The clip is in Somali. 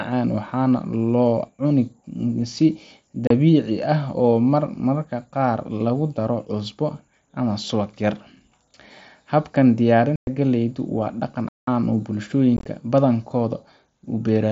macaan, waxaana loo cunaa si dabiici ah ama mararka qaar lagu daro cusbo yar ama subag. Habkan diyaarinta galleydu waa dhaqan caan ka ah bulshooyinka badankood ee